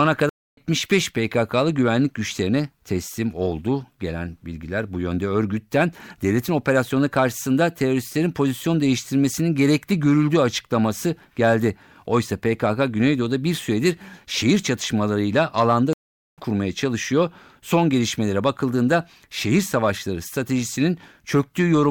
ana kadar 75 PKK'lı güvenlik güçlerine teslim oldu. Gelen bilgiler bu yönde örgütten devletin operasyonu karşısında teröristlerin pozisyon değiştirmesinin gerekli görüldüğü açıklaması geldi. Oysa PKK Güneydoğu'da bir süredir şehir çatışmalarıyla alanda kurmaya çalışıyor. Son gelişmelere bakıldığında şehir savaşları stratejisinin çöktüğü